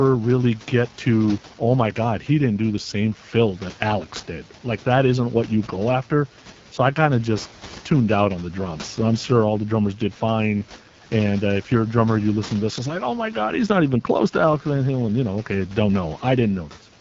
really get to, oh my God, he didn't do the same fill that Alex did. Like that isn't what you go after. So I kind of just tuned out on the drums. So I'm sure all the drummers did fine. And uh, if you're a drummer, you listen to this, it's like, oh my God, he's not even close to Alex Van Halen. You know, okay, don't know. I didn't notice